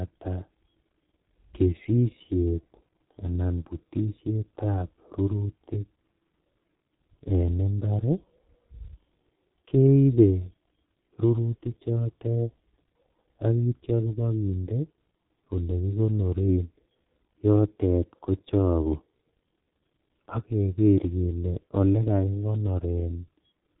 kesishet anan butishetab rurutik en imbar keibe rurutik chotet akityo kobikende ole kikonoren yotet Ko choke akeker kele ole kakikonoren